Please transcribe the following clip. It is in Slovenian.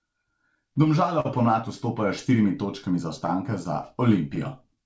Domžale v pomlad vstopajo s štirimi točkami zaostanka za Olimpijo.